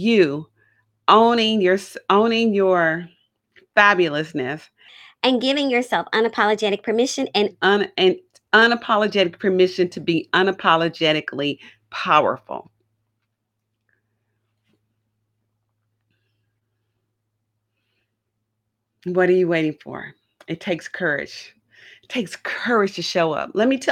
you owning your owning your fabulousness and giving yourself unapologetic permission and un and unapologetic permission to be unapologetically powerful. What are you waiting for? It takes courage. It takes courage to show up. Let me tell